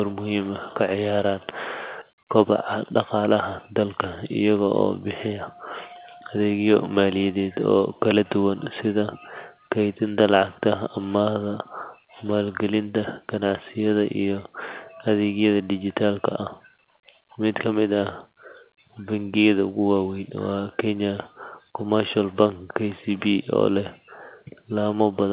muhiim ah ka ciyaaraan kobaca dhaqaalaha dalka iyaga oo bixiya adeegyo maaliyadeed oo kala duwan sida kaydinta lacagta, amaahda, maalgelinta ganacsiyada iyo adeegyada dijitaalka ah. Mid ka mid ah bangiyada ugu waaweyn waa Kenya Commercial Bank (KCB) oo leh laamo badan